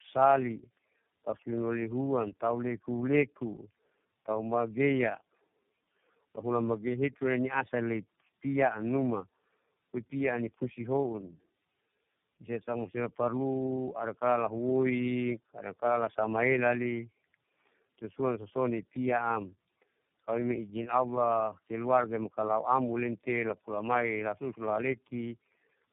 tausali tahu sinolihuan tahu lekuleku taumagea mahulan magea hitunem niasa loi piaamnuma, piaam nipungsi houn jadi taulamalusia parlu adakala lahuoin adangkala lasamaelali susuan nipiaam kalome ijin alllah, keluarga makalau ambonlemte lapulamai lasus laleti